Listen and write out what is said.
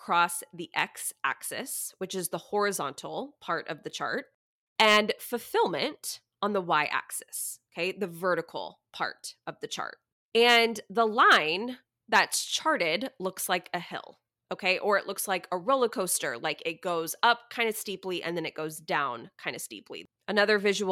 across the x axis, which is the horizontal part of the chart, and fulfillment on the y axis, okay, the vertical part of the chart. And the line that's charted looks like a hill, okay, or it looks like a roller coaster, like it goes up kind of steeply and then it goes down kind of steeply. Another visual,